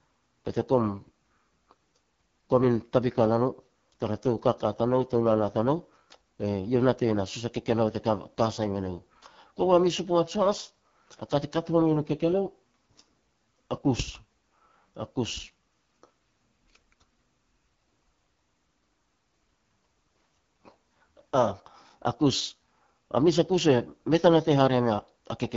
Be te kom gomin tavikal a no tou kaka tanou, tou lala tanou, eiau natei no suhis a kekeleo te ka sai me nou. Kova mes u poaj has, ka te kat home nu kekeleo, a kus, a kus, a kus a mes a kus e mei ta natei haraeh mea